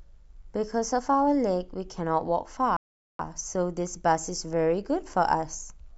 because of our leg we cannot walk far so this bus is very good for us